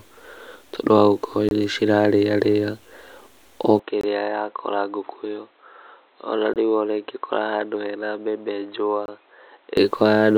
tondũ wa gukorwo nĩ cirarĩa rĩa o kĩrĩa ya kora ngũkũ ĩyo, ona rĩmwe ona ĩngĩkora handũ hena mbembe njũa, ĩngĩkora handũ